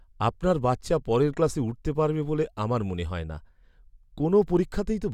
আপনার বাচ্চা পরের ক্লাসে উঠতে পারবে বলে আমার মনে হয় না। কোনও পরীক্ষাতেই তো